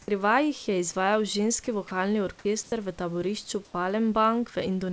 Naskrivaj jih je izvajal ženski vokalni orkester v taborišču Palembang v